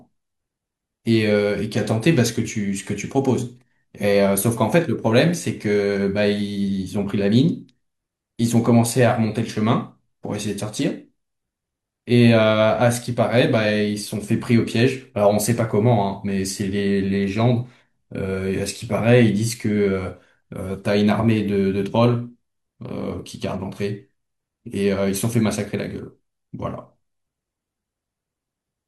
et, euh, et qui a tenté bah, ce que tu, ce que tu proposes. Et, euh, sauf qu'en fait, le problème, c'est que bah, ils ont pris la ligne, ils ont commencé à remonter le chemin pour essayer de sortir. Et euh, à ce qui paraît, bah, ils se sont fait pris au piège. Alors, on sait pas comment, hein, mais c'est les les légendes. Euh, et à ce qui paraît, ils disent que euh, euh, t'as une armée de, de trolls euh, qui gardent l'entrée. Et euh, ils se sont fait massacrer la gueule. Voilà.